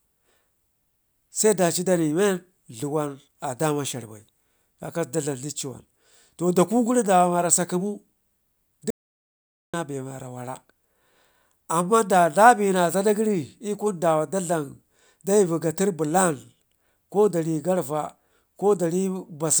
sedaci dani men dlugwan adama sherr bai, kakasku da dlam dici yuwan dakugəri dawa miwara sakəmu dik be wara, amman da dabena zada gərin i'kun dawa da dlam daivi gatar blan kodari garva ko dari basuk